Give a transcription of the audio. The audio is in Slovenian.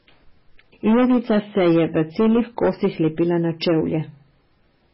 Ilovica se je v celih kosih lepila na čevlje.